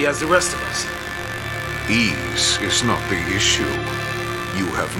as the rest of us. Ease is not the issue. You have